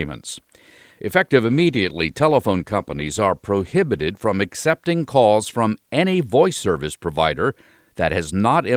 payments. Effective immediately, telephone companies are prohibited from accepting calls from any voice service provider that has not